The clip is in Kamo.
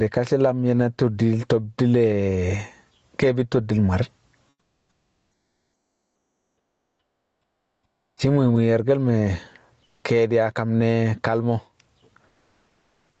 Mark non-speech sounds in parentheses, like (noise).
ka shi̱ lam ye̱ na toddi, toddi le (hesitation) nke̱e̱bi̱ toddil mwari̱ng, shi̱ mwi̱i̱ mwi̱i̱ ye̱rke̱l me̱ ke̱e̱di̱ a kamne kalmo̱,